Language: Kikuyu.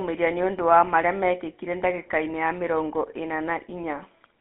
nĩũndũ wa marĩa mekĩkire ndagĩka-inĩ ya mĩrongo ĩna na inya